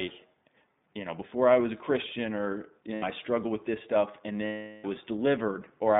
you know, before I was a Christian or, you I struggle with this stuff and was delivered or I